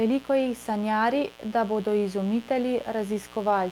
Veliko jih sanjari, da bodo izumitelji, raziskovalci.